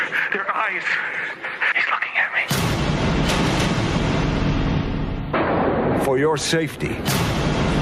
their eyes. He's looking at me. For your safety.